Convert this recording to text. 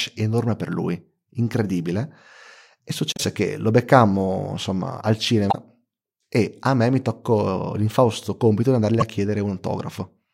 enorme per lui, incredibile, e successe che lo beccammo insomma al cinema e a me mi toccò l'infausto compito di andargli a chiedere un autografo